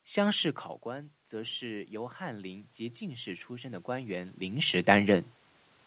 乡试考官则是由翰林及进士出身的官员临时担任。